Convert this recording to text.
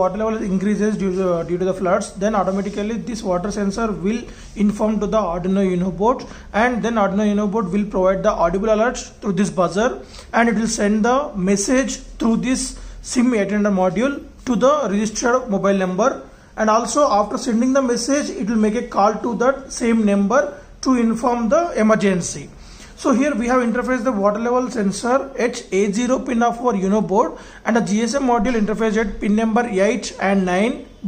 water level increases due to, uh, due to the floods, then automatically this water sensor will inform to the Arduino Uno board and then Arduino Uno board will provide the audible alerts through this buzzer and it will send the message through this SIM800 module to the registered mobile number and also after sending the message it will make a call to that same number to inform the emergency. So here we have interfaced the water level sensor H80 pin of our UNO board and a GSM module interface at pin number 8 and 9